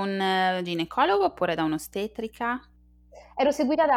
un ginecologo oppure da un'ostetrica? Ero seguita da